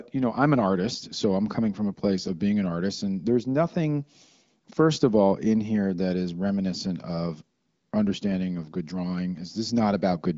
you know, I'm an artist, so I'm coming from a place of being an artist and there's nothing first of all in here that is reminiscent of understanding of good drawing. This is not about good